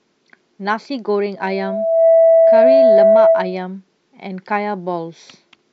Nasi Goreng Ayam Kari Lemak Ayam and Kaya Balls